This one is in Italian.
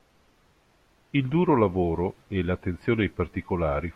Il duro lavoro e l'attenzione ai particolari